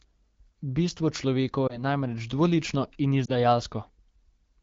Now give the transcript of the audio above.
Bistvo človekovo namreč dvolično in izdajalsko.